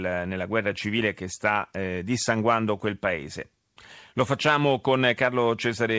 nella guerra civile che sta eh, dissanguando quel paese. Lo facciamo con Carlo Cesare